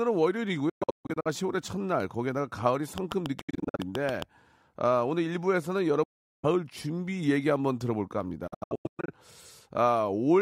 월요일이고요. 거기다가 10월의 첫날, 거기다가 가을이 성큼 느껴지는 날인데 아, 오늘 1부에서는 여러분들의 가을 준비 얘기 한번 들어볼까 합니다. 오늘 아, 올